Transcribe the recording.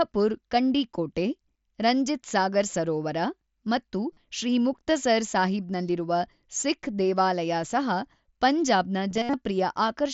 ಶಹಪುರ್ ಕಂಡಿ ಕೋಟೆ, ರಂಜಿತ್ ಸಾಗರ್ ಸರೋವರ ಮತ್ತು ಶ್ರೀ ಮುಕ್ತಸರ್‌ ಸಾಹಿಬ್‌ನಲ್ಲಿರುವ ಸಿಖ್ ದೇವಾಲಯ ಸಹ ಪಂಜಾಬ್‌ನ ಜನಪ್ರಿಯ